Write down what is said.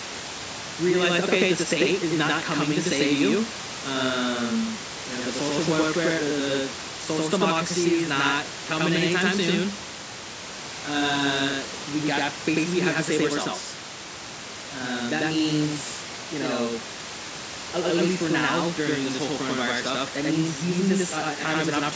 realize. Okay, the state is not coming to save you. Um, you know the social welfare, the, the social democracy is not coming anytime soon. Uh, we got basically we have to save ourselves. Um, that means you know, at, at least for now during this whole coronavirus stuff, that means using this uh, time as an